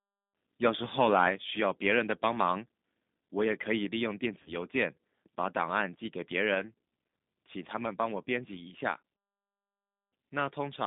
要是后来需要别人的帮忙，我也可以利用电子邮件把档案寄给别人，请他们帮我编辑一下。那通